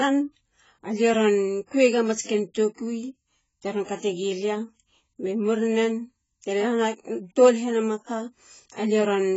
lan. alie ron kuiyega mats ken tokui teron kategilia. be murnen. te tolahi namaka. alie ron